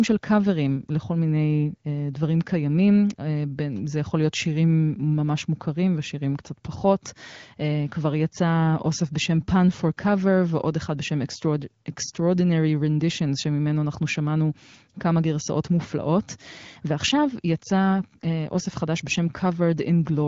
של קאברים לכל מיני אה, דברים קיימים. אה, זה יכול להיות שירים ממש מוכרים ושירים קצת פחות. כבר יצא אוסף בשם פן פור קאבר, ועוד אחד בשם Extraordinary Renditions, שממנו אנחנו שמענו כמה גרסאות מופלאות. ועכשיו יצא אוסף חדש בשם Covered in